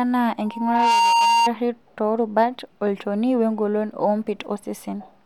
na enking'uraroto olkitari toorubat, olchoni, wengolon oompit osesen.